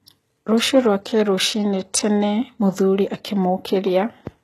Rũcio rwake rũcinĩ tena mũthuri akĩmũkĩria.